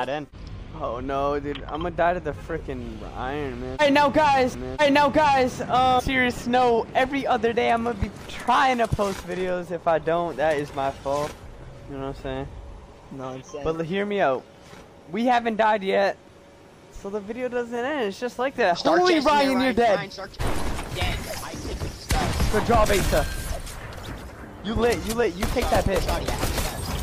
end. Oh no, dude. I'm gonna die to the freaking Iron Man. Alright, now guys, um, serious no. Every other day, I'm gonna be trying to post videos. If I don't, that is my fault. You know what I'm saying? No, I'm saying. But hear me out. We haven't died yet, so the video doesn't end. It's just like that. Start Holy Ryan, Ryan, you're dead. Ryan, start I the stuff. Good job, Asa. You lit, you lit, you take that pick.